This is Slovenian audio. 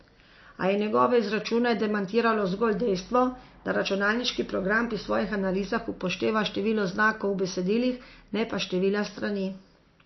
A je njegove izračune demantiralo zgolj dejstvo, da računalniški program pri svojih analizah upošteva število znakov v besedilih, ne pa števila strani.